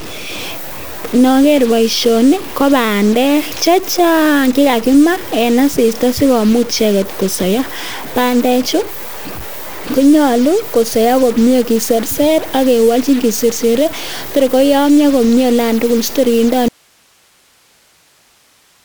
Ndoger boisioni ko bandek che chang! Che kakimaa en asista si komuch icheget kosoiyo. Bandechu, ko nyolu kosoiyo komye, kiserser ak kewolchin kisersere tor koyomyo komye tugul asi tor kindo